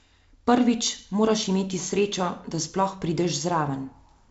Prvič moraš imeti srečo, da sploh prideš zraven.